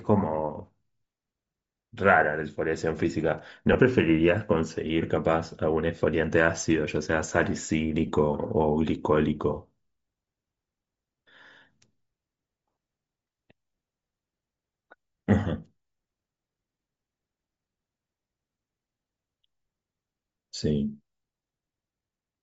como rara la exfoliación física. ¿No preferirías conseguir capaz algún exfoliante ácido, ya sea salicílico o glicólico? Ajá, Sí,